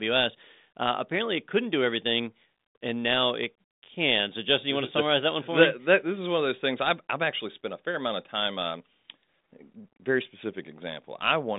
AWS. Uh, apparently it couldn't do everything and now it can. So Justin, you want to summarize that one for me? That, that, this is one of those things I've, I've actually spent a fair amount of time um, – very specific example. I wanted